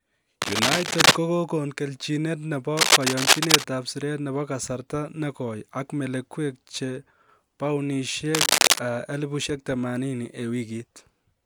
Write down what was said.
United kogokon kelchinet nebo koyonchinet ab siret nebo kasarta ne goi ak melekwek che paunisiek 80,000 en wigit